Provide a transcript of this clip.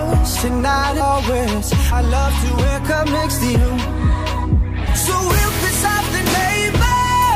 tonight always. I love to